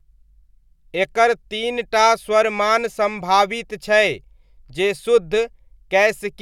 एकर तीन टा स्वरमान सम्भावित छै, जे शुद्ध, कैसिकी